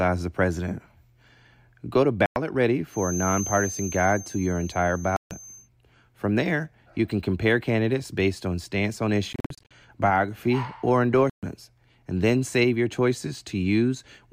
the president. Go to Ballot Ready for a nonpartisan guide to your entire ballot. From there, you can compare candidates based on stance on issues, biography, or endorsements, and then save your choices to use